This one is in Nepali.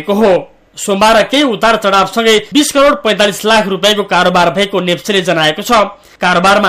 हो सोमबार केही उतार चढावसँगै बिस करोड पैँतालिस लाख रुपियाँको कारोबार भएको नेप्सेले जनाएको छ कारोबारमा